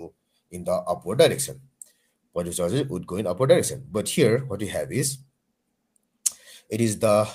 in the upward direction. Positive charges would go in upward direction. But here, what you have is, it is the